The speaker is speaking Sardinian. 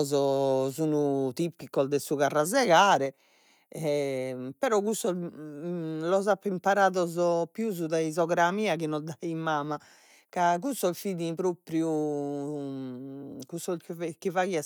sun tipicos de su carrasegare però cussos los apo imparados pius dai sogra mia chi non dai mamma ca cussos fin propriu cussos chi chi faghiat